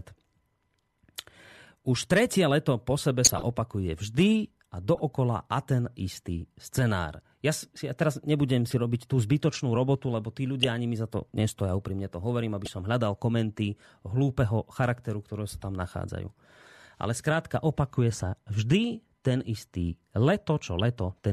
Už tretie leto po sebe sa opakuje vždy a dookola a ten istý scenár. Ja, si, ja teraz nebudem si robiť tú zbytočnú robotu, lebo tí ľudia ani mi za to nestoja, úprimne to hovorím, aby som hľadal komenty hlúpeho charakteru, ktoré sa tam nachádzajú. Ale skrátka opakuje sa vždy ten istý, leto čo leto, ten